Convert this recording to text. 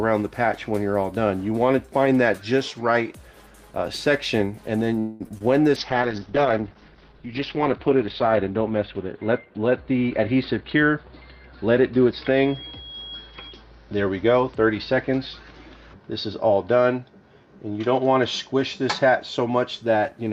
around the patch when you're all done. You want to find that just right uh, section and then when this hat is done, you just want to put it aside and don't mess with it. Let, let the adhesive cure, let it do its thing there we go, 30 seconds. This is all done. And you don't want to squish this hat so much that, you